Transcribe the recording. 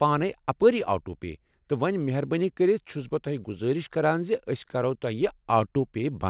پانے اپٲری آٹو پے تہٕ وۄنۍ مہربٲنی کٔرتھ چھس بہٕ تۄہہِ گذٲرش کَران اَسہِ کٔرۍ تو یہِ آٹو پے